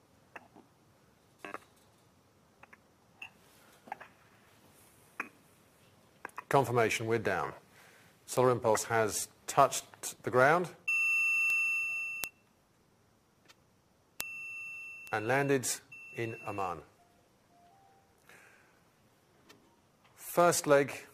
Confirmation, we're down. Solar impulse has touched the ground and landed in Oman. First leg